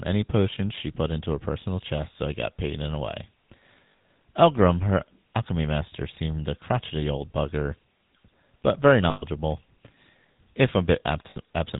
any potions she put into her personal chest, so I got paid in a way. Elgrim, her alchemy master, seemed a crotchety old bugger, but very knowledgeable, if a bit absent